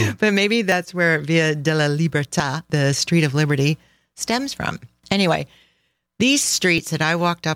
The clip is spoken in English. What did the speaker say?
but maybe that's where Via della Libertà, the Street of Liberty, stems from. Anyway, these streets that I walked up